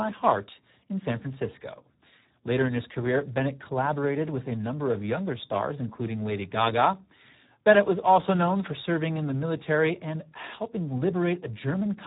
My Heart, in San Francisco. Later in his career, Bennett collaborated with a number of younger stars, including Lady Gaga. Bennett was also known for serving in the military and helping liberate a German